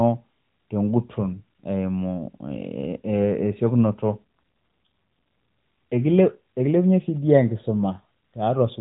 tenkagum eimu esiokinoto ekilepunye si enkisuma taitua